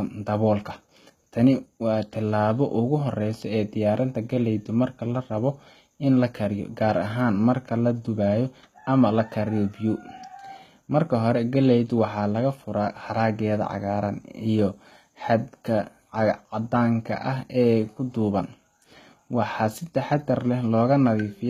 daboolka. Tani waa tallaabada ugu horreysa ee diyaarinta galleyda marka la rabo in la kariyo, gaar ahaan marka la dubayo ama la kariyo biyo. Marka hore, galleyda waxaa laga furaa haraggeeda cagaaran iyo xadhkaha caddaanka ah ee ku duuban. Waxaa si taxaddar leh looga nadiifiyaa